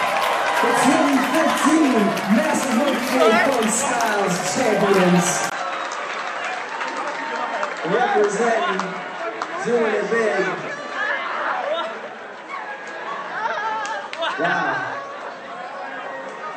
Massive Champions representing, doing it big. Wow.